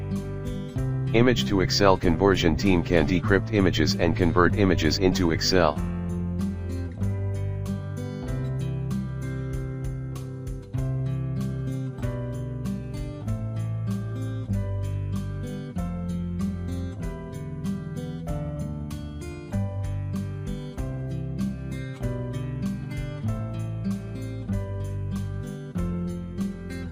Image to Excel conversion team can decrypt images and convert images into Excel.